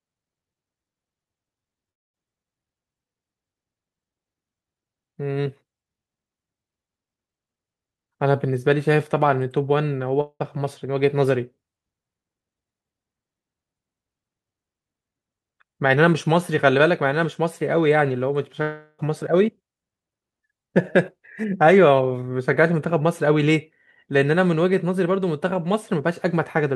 انا بالنسبه لي شايف طبعا ان توب 1 هو منتخب مصر من وجهه نظري مع ان انا مش مصري خلي بالك مع ان انا مش مصري قوي يعني اللي هو مش بشجع مصر قوي ايوه ما بشجعش منتخب مصر قوي ليه لان انا من وجهه نظري برضو منتخب مصر ما بقاش اجمد حاجه